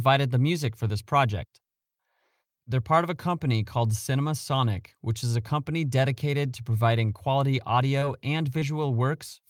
provided the music for this project. They're part of a company called Cinema Sonic, which is a company dedicated to providing quality audio and visual works